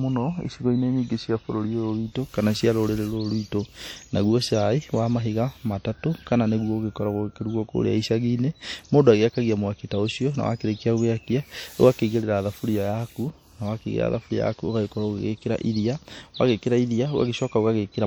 mũno icigo-inĩ nyingĩ cia bũrũri ũyũ witũ kana cia rũrĩrĩ rũrũ rwitũ. Naguo cai wa mahiga matatũ kana nĩguo ũgĩkoragwo ũgĩkĩrugwo kũrĩa icagi-inĩ, mũndũ agĩakagia mwaki ta ũcio, na wakĩrĩkia gũgĩakia, ũgakĩigĩrĩra thaburia yaku, na wakĩigĩrĩra thaburia yaku ũgagĩkorwo ũgĩgĩĩkĩra iriia, wagĩĩkĩra iriia ũgagĩcoka ũgagĩĩkĩra